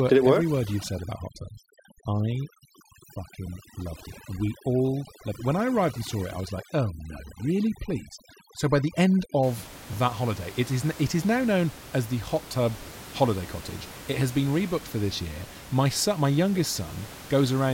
word, every word you've said about hot tubs, I fucking loved it. We all loved it. When I arrived and saw it, I was like, oh no, really, please. So by the end of that holiday, it is, it is now known as the Hot Tub holiday cottage. It has been rebooked for this year. My son, my youngest son, goes around